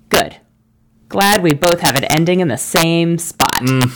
Good. Glad we both have it ending in the same spot. hmm